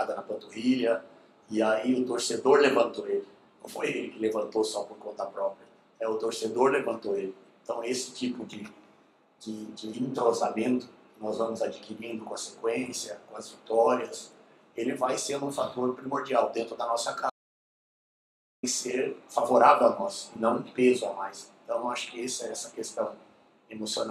na panturrilha, e aí o torcedor levantou ele. Não foi ele que levantou só por conta própria. É, o torcedor levantou ele. Então, esse tipo de, de, de entrosamento que nós vamos adquirindo com a sequência, com as vitórias, ele vai sendo um fator primordial dentro da nossa casa. que ser favorável a nós, não um peso a mais. Então, acho que essa, essa questão emocional,